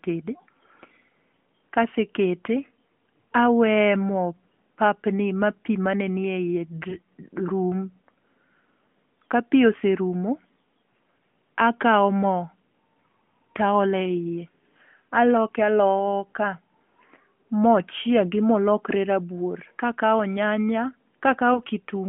tede, kase kete aweye mo papni ma pi mane nie yiye ma rum , ka pi oserumo , akawo mo to aole hiye aloke aloke aloka ma ochiengi ma olokre rabuor kakawo nyanya kakawo kitungi